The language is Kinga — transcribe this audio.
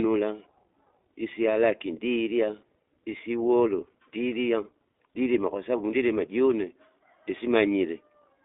ndidunula, isyalaki ndirya, isyuwolo ndiliya, ndilima kwasababu ndilima june, ndisimanyire,